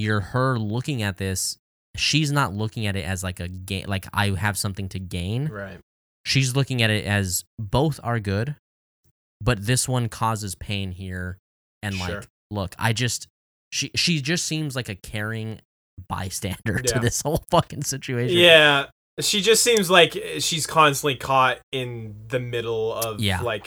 you're her looking at this, she's not looking at it as like a gain, like I have something to gain. Right. She's looking at it as both are good, but this one causes pain here, and sure. like, look, I just she she just seems like a caring bystander yeah. to this whole fucking situation. Yeah. She just seems like eh, she's constantly caught in the middle of yeah. like